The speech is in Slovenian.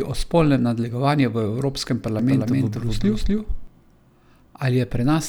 o spolnem nadlegovanju v Evropskem parlamentu v Bruslju, ali je pri nas